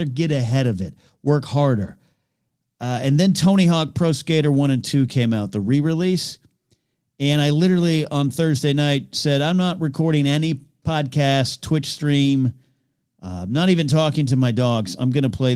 get ahead of it, work harder. Uh, and then Tony Hawk Pro Skater 1 and 2 came out, the re release. And I literally on Thursday night said, I'm not recording any podcast, Twitch stream, uh, not even talking to my dogs. I'm going to play